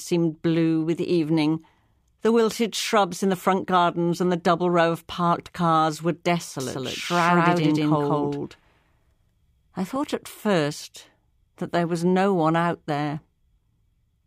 seemed blue with the evening. The wilted shrubs in the front gardens and the double row of parked cars were desolate, shrouded in cold. I thought at first that there was no one out there.